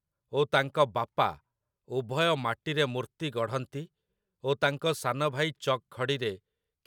ଓ ତାଙ୍କ ବାପା ଉଭୟ ମାଟିରେ ମୂର୍ତ୍ତି ଗଢ଼ନ୍ତି ଓ ତାଙ୍କ ସାନଭାଇ ଚକ୍‌ଖଡ଼ିରେ